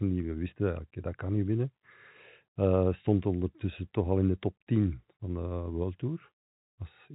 die we wisten, oké, okay, dat kan niet winnen. Uh, stond ondertussen toch al in de top 10 van de World Tour. Als